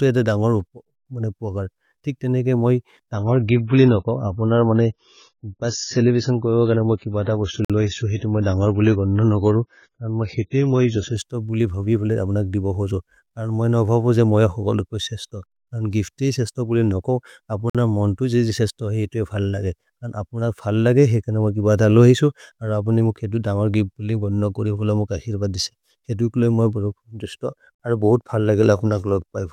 ऐत दन्गर् फोबर्। तिक्तेनेक् है मोइ दन्गर् गिफ्त् फुले नोको। अपुनर् मने पस् चेलेब्रतिओन् कोइहो गन, मोइ कि बत बोस्तो लोहे इसु। हितु मोइ दन्गर् फुले गन्ध नकरो। नन् मोइ हितु हि मोइ, जोसे इस्त फुले भभि फुले अबुनक् दिब होजो। करन् मोइ न भबो जे, मोय होगल् उपस् सेस्त। नन् गिफ्त् हि सेस्त फुले नोको, अपुनर् मन्तु जे सेस्त है, हितु है फल् लगे। नन् अपुनर् फल् लगे, हेकन मोइ कि बत लोहे इसु। अर् अबुनि मोइ हितु दन्गर् गिफ्त् फुले बन्न कोरि फुल, मो क खिर्ब दिसि। हेतु हि कुले मोइ भोज् फुले। अर् भोज् फल् लगे, लकुनक् फुले